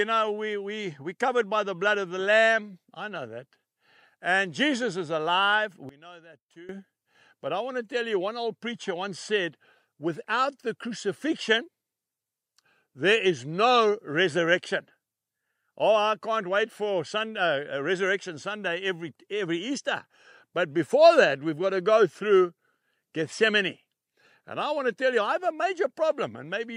know, we, we, we covered by the blood of the Lamb. I know that. And Jesus is alive. We know that too. But I want to tell you, one old preacher once said, without the crucifixion, there is no resurrection. Oh, I can't wait for Sunday, uh, Resurrection Sunday every, every Easter. But before that, we've got to go through Gethsemane. And I want to tell you, I have a major problem. And maybe